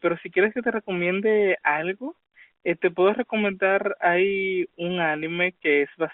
pero si quieres que te recomiende algo, eh, te puedo recomendar, hay un anime que es